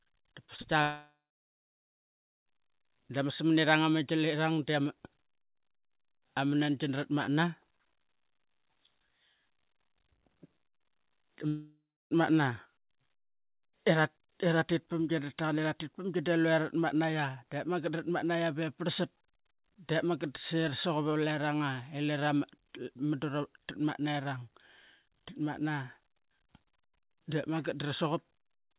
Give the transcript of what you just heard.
tia dama samanirang ama dilirang de ama ama nangina ratmatna. ratmatna era eratit pamgi delue rat matnata dep magat dramat naia be parlsat dep magat dise rasuqup leranga ilirama i madu tatmatna, dep magat dra suqup.